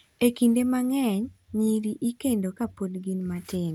"""E kinde mang'eny, nyiri ikendo ka pod gin matindo."